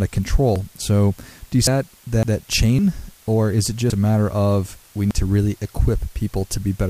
of control. So do you that that that changing or is it just a matter of we need to really equip people to be better